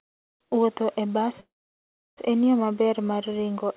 Wuotho e bas en yo maber mar ringo